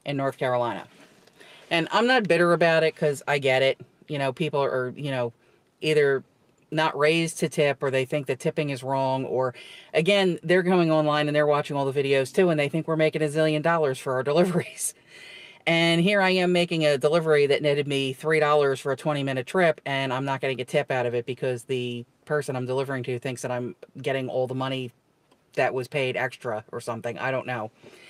in North Carolina. And I'm not bitter about it because I get it. You know, people are, you know, either not raised to tip or they think the tipping is wrong or again they're going online and they're watching all the videos too and they think we're making a zillion dollars for our deliveries and here i am making a delivery that netted me three dollars for a 20 minute trip and i'm not getting a tip out of it because the person i'm delivering to thinks that i'm getting all the money that was paid extra or something i don't know